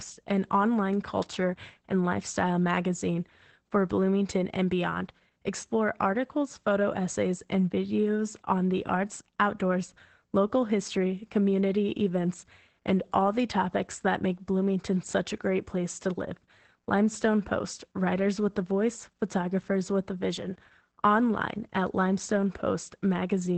an online culture and lifestyle magazine for Bloomington and beyond. Explore articles, photo essays, and videos on the arts, outdoors, local history, community events, and all the topics that make Bloomington such a great place to live. Limestone Post, writers with a voice, photographers with a vision. Online at limestonepostmagazine.com.